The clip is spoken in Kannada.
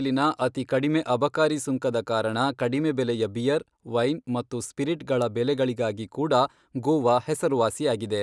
ಮೇಲಿನ ಅತಿ ಕಡಿಮೆ ಅಬಕಾರಿ ಸುಂಕದ ಕಾರಣ ಕಡಿಮೆ ಬೆಲೆಯ ಬಿಯರ್, ವೈನ್ ಮತ್ತು ಸ್ಪಿರಿಟ್ಗಳ ಬೆಲೆಗಳಿಗಾಗಿ ಕೂಡ ಗೋವಾ ಹೆಸರುವಾಸಿಯಾಗಿದೆ.